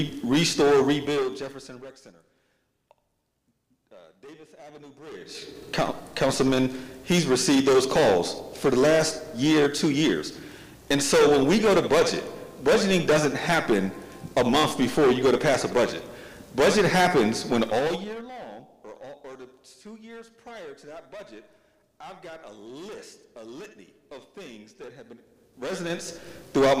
restore, rebuild Jefferson Rec Center? Uh, Davis Avenue Bridge, Councilman, he's received those calls for the last year, two years. And so when we go to budget, budgeting doesn't happen a month before you go to pass a budget. Budget happens when all year long, or, all, or the two years prior to that budget, I've got a list, a litany of things that have been residents throughout